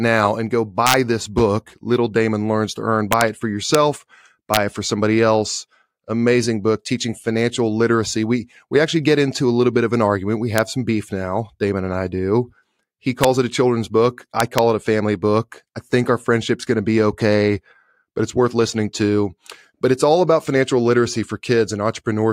now and go buy this book, Little Daymond Learns to Earn. Buy it for yourself buy it for somebody else. Amazing book, teaching financial literacy. We we actually get into a little bit of an argument. We have some beef now, Daymond and I do. He calls it a children's book. I call it a family book. I think our friendship's going to be okay, but it's worth listening to. But it's all about financial literacy for kids and entrepreneurship.